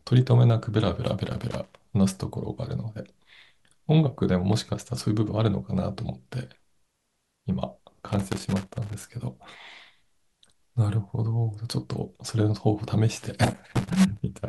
取り留めなくベラベラベラベラ話すところがあるので、音楽でももしかしたらそういう部分あるのかなと思って今感じてしまったんですけど、なるほど。ちょっとそれの方法を試して みた